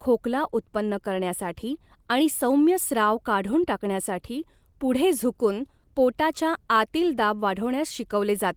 खोकला उत्पन्न करण्यासाठी आणि सौम्य स्राव काढून टाकण्यासाठी पुढे झुकून पोटाच्या आतील दाब वाढवण्यास शिकवले जाते.